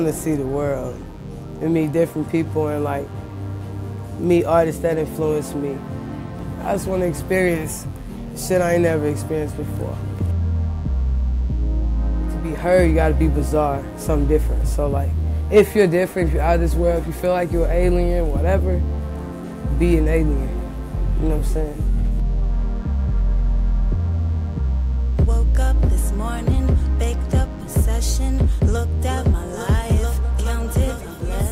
to see the world and meet different people and like meet artists that influence me. I just want to experience shit I ain't never experienced before. To be heard, you gotta be bizarre, something different. So like, if you're different, if you're out of this world, if you feel like you're an alien, whatever, be an alien. You know what I'm saying? Woke up this morning, baked up a session, looked at my life.